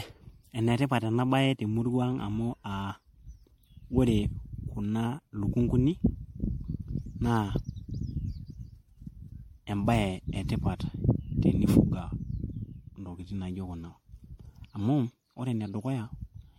enetipat ena baye temurua ang amu uh, ore kuna lukunguni naa embaye etipat tenifuga intokitin naijo kuna amu ore enedukuya